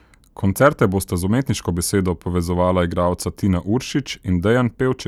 Koncerte bosta z umetniško besedo povezovala igralca Tina Uršič in Dejan Pevčević.